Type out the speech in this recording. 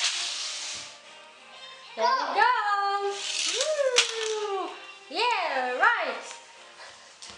There we oh. go. Yeah, right.